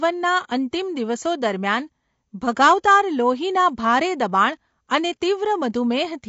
જીવનના અંતિમ દિવસો દરમિયાન, ભગાવતાર લોહીના ભારે દબાણ અને તીવ્ર મધુમેહથી